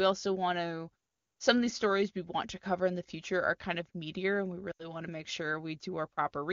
also want to. Some of these stories we want to cover in the future are kind of meatier, and we really want to make sure we do our proper